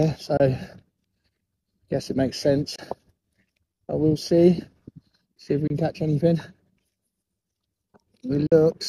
here, so I guess it makes sense. But we'll see, see if we can catch anything. It looks,